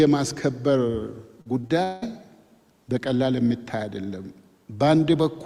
የማስከበር ጉዳይ በቀላል የምታይ አይደለም። በአንድ በኩል